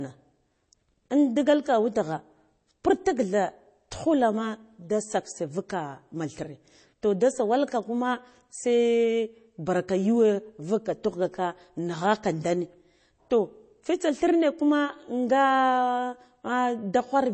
indigalka witgha putikdha tughula ma da saksa sudka man thire toh da swal ka kuma sa barka yuwa vukka tugh gaka ni ghaka dan ne toh fitar thirne kuma nga da ghwar